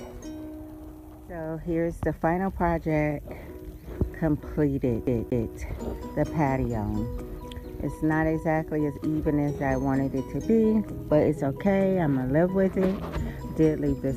So here's the final project completed, the patio. It's not exactly as even as I wanted it to be, but it's okay. I'm gonna live with it. Did leave this